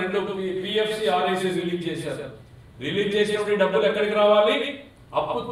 రెండు PFC REC e release చేశారు release చేసినప్పుడు ఈ డబ్బులు ఎక్కడికి రావాలి అప్పు